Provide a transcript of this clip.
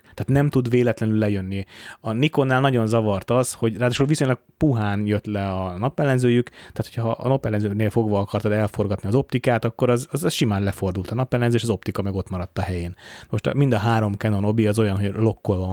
Tehát nem tud véletlenül lejönni. A Nikonnál nagyon zavart az, hogy ráadásul viszonylag puhán jött le a napellenzőjük, tehát hogyha a napellenzőnél fogva akartad elforgatni az optikát, akkor az, az, az simán lefordult a napellenző, és az optika meg ott maradt a helyén. Most mind a három Canon obi az olyan, hogy lokkolva van